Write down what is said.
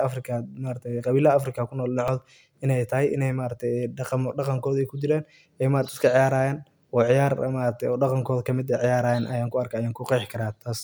cabilaha Africa kunol dinicod inay tahay, inay daqankodha kujiran ay maaragtaye iska ciyarayan, oo ciyar daqankodha kamid ah ciyarayan ayan kuqexi kara tas.